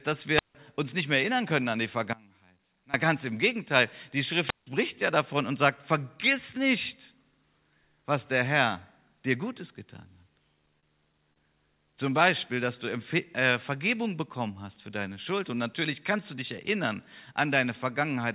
dass uns nicht mehr erinnern können an die Vergangenheit. Na, ganz im Gegenteil. Die Schrift spricht ja davon und sagt, vergiss nicht, was der Herr dir Gutes getan hat. Zum Beispiel, dass du äh, Vergebung bekommen hast für deine Schuld. Und natürlich kannst du dich erinnern an deine Vergangenheit